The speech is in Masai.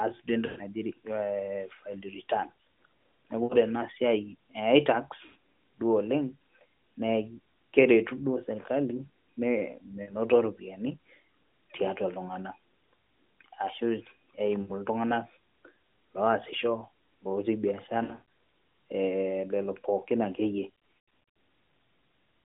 aas duo entoki naji file returns niaku ore ena siai e itax duo oleng nee keretu duo sirkali me menoto iropiani tiatua iltung'ana ashu eimu iltung'ana loasisho otii biashara eh lelo pookin akeyie.